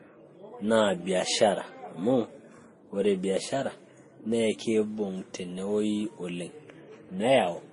naa biashara amu ore biashara naa ekiibung tenewoi oleng ,neyau